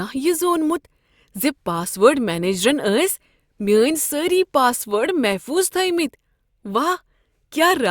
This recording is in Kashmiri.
زانٛہہ یہ زونمت ز پاس ورڈ منیجرن ٲسۍ میٛٲنۍ سٲری پاس ورڈ محفوظ تھٲویمتی۔ واہ کیا